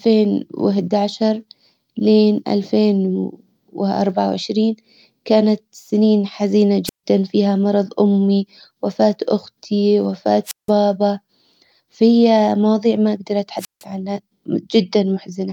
الفين واحد عشر لالفين واربعة وعشرين. كانت سنين حزينة جدا فيها مرض امي. وفاة اختي وفاة بابا. في مواضيع ما اجدر اتحدث عنها. جدا محزنة